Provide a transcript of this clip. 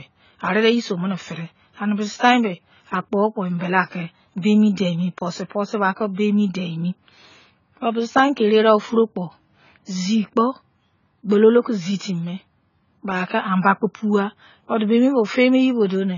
mei so opufder fder and bisi fime bei akpo nice mie kpo embelea ki bemie deinnic puwasi puwasi kon a ki ber mie bisi tame ler erera ofuro kpo jeis kpo kpulolo kizetimi mier amba kpo puwa buf bemipe ofeminja bu douni